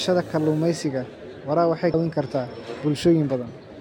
Barashada kalluumeysiga waara waxay caawin kartaa bulshooyin badan.